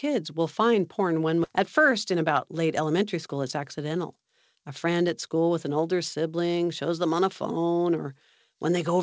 kids will find porn one way At first, in about late elementary school, it's accidental. A friend at school with an older sibling shows them on a phone, or when they go